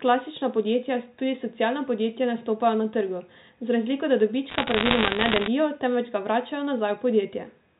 klasična podjetja tudi socialna podjetja nastopajo na trgu, z razliko, da dobička praviloma ne delijo, temveč ga vračajo nazaj v podjetje.